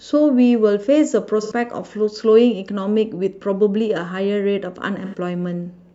so we will face the prospect of the slowing economy with probably a higher rate of unemployment